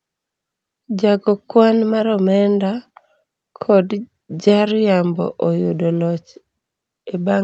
jago kwan mar omenda kod jariambo oyudo loch e bang